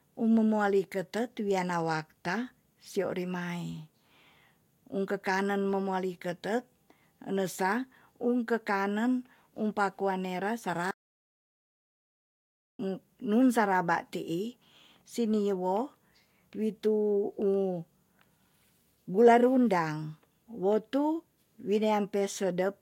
ung momoali ketet wiana wakta sio rimae ung kekanen momoali ketet enesa ung kekanen um pakua nera saraba nun saraba tii sini wo witu u gula rundang wotu wineam pe sedep